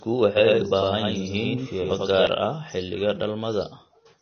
waxay u baahan yihiin fiiro gaar ah xilliga dhalmada.